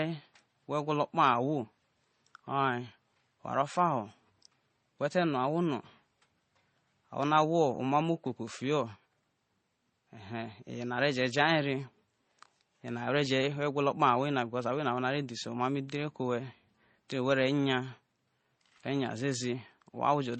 mo egwolo kpo ho ahwo oye oware of a ho we te rue ahwo no awo ema mo okoko fiho ehe eye na va je ja re yena re je wo egwolo kpe ne awho ahwo yen ye ahwo ire dese emamo edhere ko we owo ahowo jo